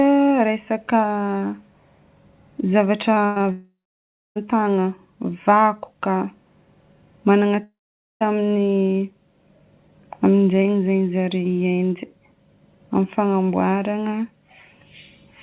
resaka zavatra asantagnana. Vakoka. Magnana amin'ny- amin-jegny zegny zareo i Inde. Amin'ny fagnamboarana